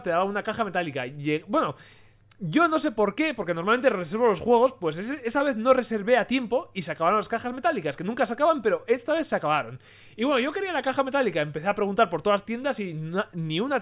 te daba una caja metálica y, Bueno... Yo no sé por qué, porque normalmente reservo los juegos, pues esa vez no reservé a tiempo y se acabaron las cajas metálicas, que nunca se acaban, pero esta vez se acabaron. Y bueno, yo quería la caja metálica, empecé a preguntar por todas las tiendas y ni una